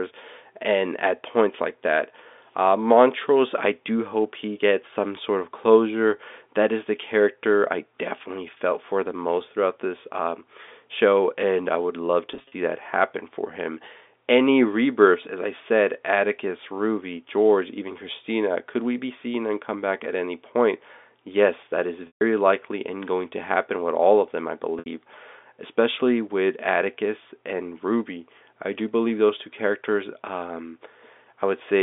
and at points like that uh, Montrose, I do hope he gets some sort of closure. That is the character I definitely felt for the most throughout this um, show, and I would love to see that happen for him. Any rebirths, as I said, Atticus, Ruby, George, even Christina, could we be seeing them come back at any point? Yes, that is very likely and going to happen with all of them, I believe, especially with Atticus and Ruby. I do believe those two characters. Um, I would